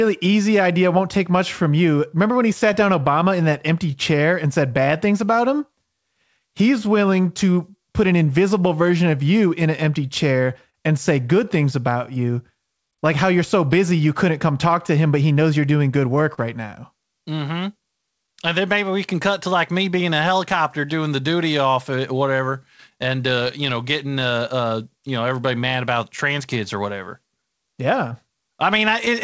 really easy idea, won't take much from you. Remember when he sat down Obama in that empty chair and said bad things about him? He's willing to put an invisible version of you in an empty chair and say good things about you like how you're so busy you couldn't come talk to him, but he knows you're doing good work right now. Mm-hmm. And then maybe we can cut to like me being a helicopter doing the duty off it, eh, whatever, and uh, you know, getting uh, uh, you know, everybody mad about trans kids or whatever. Yeah. I mean, I, it,